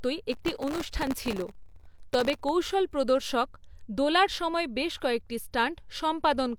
মতোই একটি অনুষ্ঠান ছিল, তবে কৌশলপ্রদর্শক দোলার সময় বেশ কয়েকটি স্টান্ট সম্পাদন